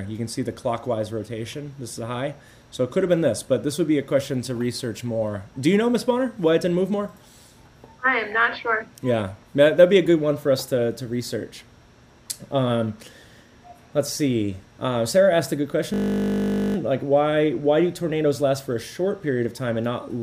You can see the clockwise rotation. This is a high. So it could have been this, but this would be a question to research more. Do you know, Miss Bonner, why it didn't move more? I am not sure. Yeah, that, would be a good one for us to, to research. Um, let's see. Uh, Sarah asked a good question, like why why do tornadoes last for a short period of time and not